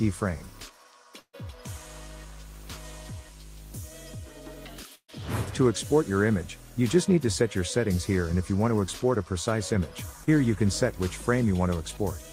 keyframe. To export your image, you just need to set your settings here and if you want to export a precise image, here you can set which frame you want to export.